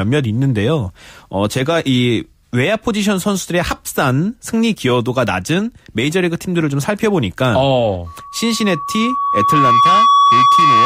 몇몇 있는데요. 어 제가 이 외야 포지션 선수들의 합산 승리 기여도가 낮은 메이저리그 팀들을 좀 살펴보니까 어. 신시네티 애틀란타, 볼티모어,